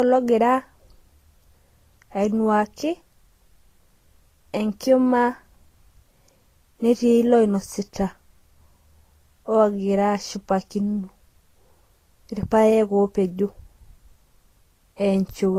ologira anuaki nelio ologira anya, egira niche ashipaki irpaek opejo aa echiwa.